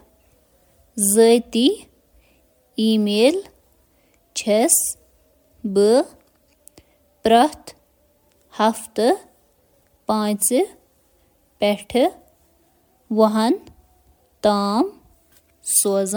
چھٗ رٹنہٕ آمتین ای میلن ہٗند اوسط تعداد. ژتجی, ییلہِ زن سوزنہٕ آمتین ای میلن ہٗند اوسط تعداد. کَہہ چھٗ ۔